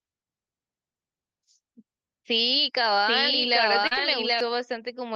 Sí, cabal. Y la verdad es de que me gustó bastante como